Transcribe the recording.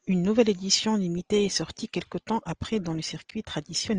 Une nouvelle édition limitée est sortie quelque temps après dans le circuit traditionnel.